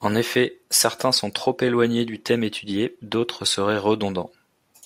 En effet, certains sont trop éloignés du thème étudié, d'autres seraient redondants.